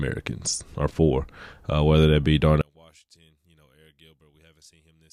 Americans or four, uh, whether that be Darnell Washington, you know, Arik Gilbert. We haven't seen him this